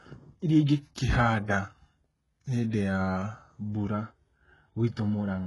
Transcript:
iria ingĩkĩhanda hĩndĩ ya mbura gwĩtũ Mũrang’a